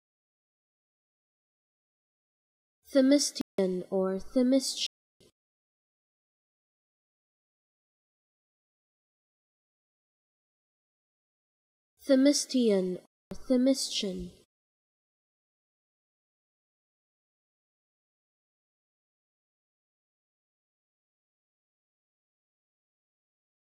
Themistian or Themistian. Themistian Themistian.